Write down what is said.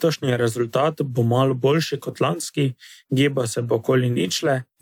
Letošnji rezultat bo malo boljši kot lanski, gibal se bo okoli ničle,